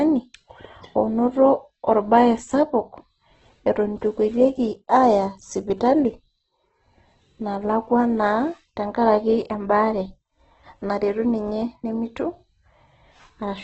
onoto orbaye sapuk eton itu ekwetieki aaya sipitali nalakua naa tenkaraki embaare naretu ninye nemitu arashu